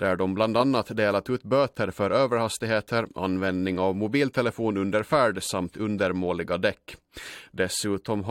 där de bland annat delat ut böter för överhastigheter, användning av mobiltelefon under färd samt undermåliga däck. Dessutom